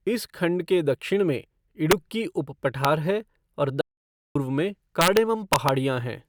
इस खंड के दक्षिण में इडुक्की उप पठार है और दक्षिण पूर्व में कार्डेमम पहाड़ियाँ हैं।